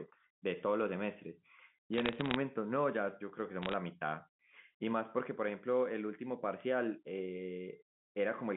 de todos los semestres. Y en ese momento, no, ya yo creo que somos la mitad. Y más porque, por ejemplo, el último parcial eh, era como el